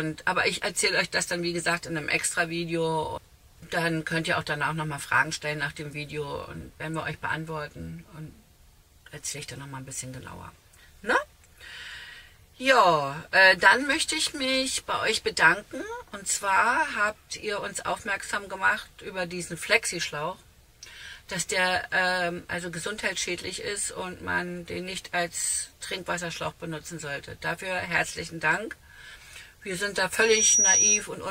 und aber ich erzähle euch das dann wie gesagt in einem extra Video dann könnt ihr auch danach nochmal Fragen stellen nach dem Video und werden wir euch beantworten. Und erzähle ich dann nochmal ein bisschen genauer. Ne? Ja, äh, dann möchte ich mich bei euch bedanken. Und zwar habt ihr uns aufmerksam gemacht über diesen Flexischlauch, dass der ähm, also gesundheitsschädlich ist und man den nicht als Trinkwasserschlauch benutzen sollte. Dafür herzlichen Dank. Wir sind da völlig naiv und